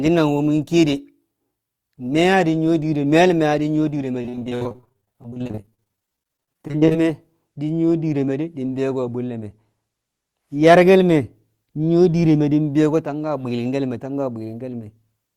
nangwṵ mṵ kiye de̱ me̱e̱ di̱ nyṵwo̱ dir re̱ me̱e̱l me̱ na di̱ nyṵwo̱ dir re̱ me̱ di̱ yang bi̱yo̱ko̱ a bṵlle̱ me̱ te̱nje̱l me̱ na di̱ nyu̱wo̱ dir re̱ me̱ di̱ bi̱yo̱ko̱ bu̱lle̱l me̱. yarke̱l me̱ nyṵwo̱ dir re̱ me̱ tangka bwi̱lɪngke̱l me̱, tangka bwi̱li̱ngke̱l me̱